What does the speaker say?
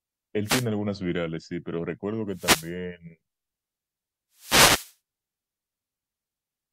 Él tiene algunas virales, sí, pero recuerdo que también